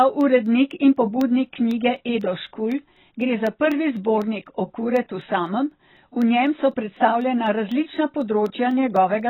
urednik in pobudnik knjige Edo Škulj, gre za prvi zbornik o Kuretu samem, v njem so predstavljena različna področja njegovega